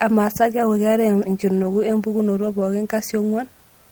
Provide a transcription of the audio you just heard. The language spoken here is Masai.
amaasa keekukeetae enkinuku empukunotopooki kasionguan